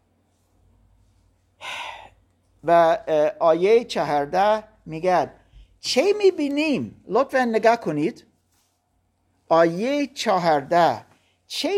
و آیه چهارده میگد چه می بینیم لطفا نگاه کنید آیه چهارده چه